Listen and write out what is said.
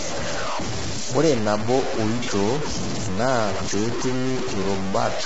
Ore nabo oitoo naa peetumi irubat